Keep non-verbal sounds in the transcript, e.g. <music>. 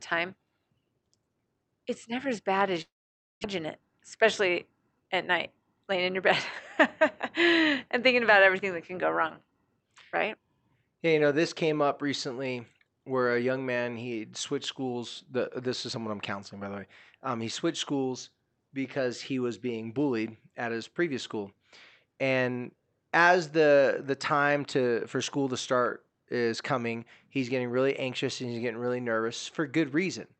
time, it's never as bad as imagine it, especially at night, laying in your bed <laughs> and thinking about everything that can go wrong, right? Yeah, you know, this came up recently where a young man he switched schools. The, this is someone I'm counseling, by the way. Um, he switched schools because he was being bullied at his previous school. And as the the time to for school to start is coming, he's getting really anxious and he's getting really nervous for good reason.